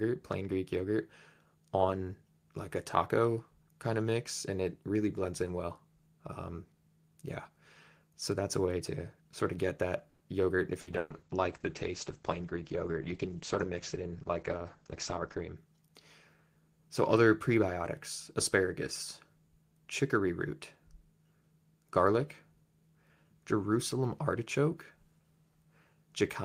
yogurt, plain Greek yogurt, on like a taco kind of mix, and it really blends in well. Um, yeah, so that's a way to sort of get that yogurt if you don't like the taste of plain Greek yogurt. You can sort of mix it in like a, uh, like sour cream. So other prebiotics, asparagus, chicory root, garlic, Jerusalem artichoke,